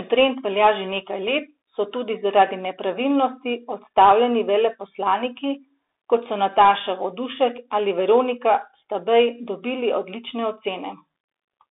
trend velja že nekaj let, so tudi zaradi nepravilnosti odstavljeni veleposlaniki, kot so Nataša Vodušek ali Veronika Stabej dobili odlične ocene.